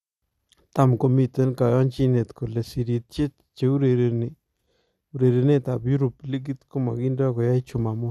Tam komiten kayanjinet kole sirityeet cheurereni urerenetab Europe likit komakinda koyai chumamos